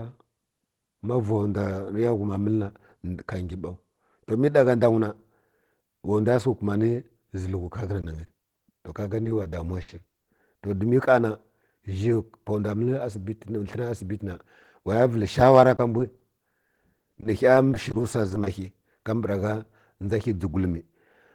ma va ndw rə yanghum məl na ka ngə baw to mə ni gha ndaw na wa ndw səkə kumani zilhwi ka ghə na nangə ka gani wa damuwa shi domin ha na zhi pa ndw məl hə na asibi tə na wa və shawara ka mbw nə ghə shiri wsa zəm ghə kabraha dʒa ghə dʒigulmi